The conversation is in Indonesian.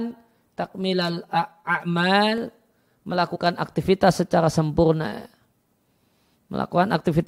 takmil al a'mal melakukan aktivitas secara sempurna melakukan aktivitas